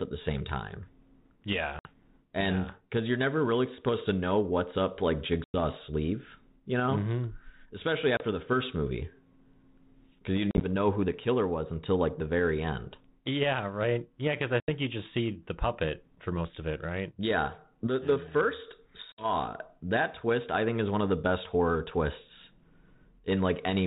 at the same time. Yeah. And because yeah. you're never really supposed to know what's up like Jigsaw's sleeve, you know? Mm-hmm. Especially after the first movie. Because you didn't even know who the killer was until like the very end. Yeah, right. Yeah, because I think you just see the puppet for most of it, right? Yeah. The, the first Saw that twist I think is one of the best horror twists in like any